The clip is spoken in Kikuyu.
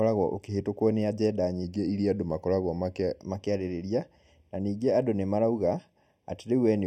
ũkoragwo ũkĩhĩtũkwo nĩ agenda nyingĩ iria andũ makoragwo makĩarĩrĩria, Na ningĩ andũ nĩ marauga atĩ rĩu we nĩ